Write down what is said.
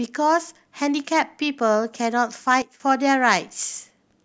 because handicapped people cannot fight for their rights